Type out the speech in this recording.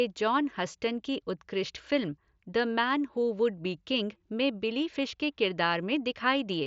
John Huston की उत्कृष्ट film The Man Who Would Be King में बिली फिश के किरदार में दिखाई दिए।